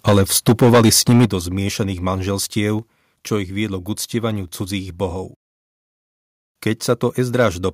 ale vstupovali s nimi do zmiešaných manželstiev, čo ich viedlo k uctievaniu cudzích bohov. Keď sa to Ezdráž